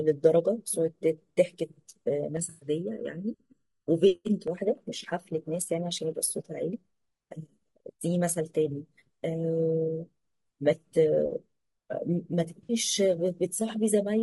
للدرجه صوت ضحكه آه، ناس عاديه يعني وبنت واحده مش حفله ناس يعني عشان يبقى الصوت عالي دي مثل تاني أه ما ت- ما تبقيش بتصاحبي زمايلك